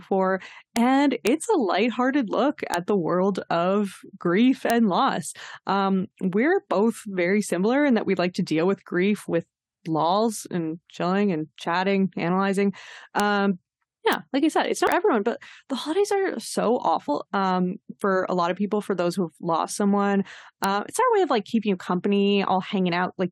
before, and it's a lighthearted look at the world of grief and loss. Um, we're both very similar in that we like to deal with grief with lols and chilling and chatting, analyzing. Um, yeah, like I said, it's not everyone, but the holidays are so awful um, for a lot of people, for those who've lost someone. Uh, it's our way of like keeping you company, all hanging out, like